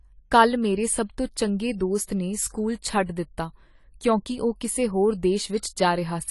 ਕੱਲ੍ਹ ਮੇਰੇ ਸਭ ਤੋਂ ਚੰਗੇ ਦੋਸਤ ਨੇ ਸਕੂਲ ਛੱਡ ਦਿੱਤਾ ਕਿਉਂਕਿ ਉਹ ਕਿਸੇ ਹੋਰ ਦੇਸ਼ ਵਿੱਚ ਜਾ ਰਿਹਾ